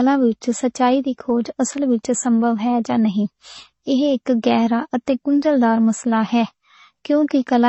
کلا وچ سچائی لبھنا اصل وچ سنجیدہ گل ہے۔ جا نہیں، اک گہرا اتے کنجلدار مسئلہ ہے۔ کیونکہ کلا